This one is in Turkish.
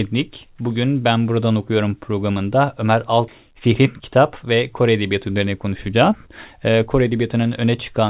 Ednik. Bugün Ben Buradan Okuyorum programında Ömer Alkan Fihrin kitap ve Kore Edebiyatı üzerine konuşacağım. Ee, Kore Edebiyatı'nın öne çıkan